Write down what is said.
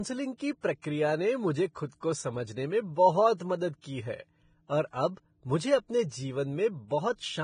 counselling की प्रक्रिया ने मुझे खुद को समझने में बहुत मदद की है और अब मुझे अपने जीवन में बहुत